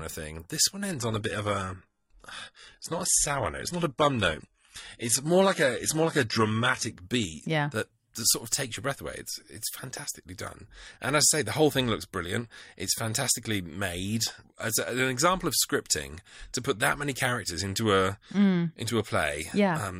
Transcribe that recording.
of thing. This one ends on a bit of a, it's not a sour note, it's not a bum note it's more like a it's more like a dramatic beat yeah. that that sort of takes your breath away. It's it's fantastically done, and as I say, the whole thing looks brilliant. It's fantastically made. As a, an example of scripting, to put that many characters into a mm. into a play, yeah, um,